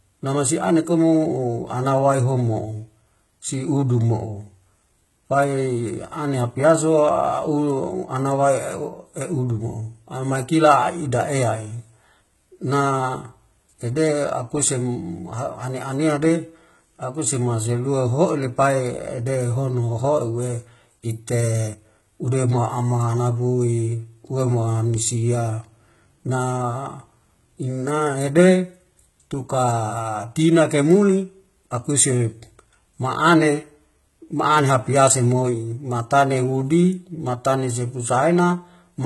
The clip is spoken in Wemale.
nama si ane komo anawai homo'o si udu mo'o, wai ane apiase u anawae eu eudu mo'omi kila aida'eai, na ede akuse ane neade akuse maselua ho lepai ede hono ohouwe ite ude maama nahu'i uwei ma nisi ya na ede tuka tina kemuli kuse ma ane, ma ane apiase moi matane uwdi, matne sepu sa'aina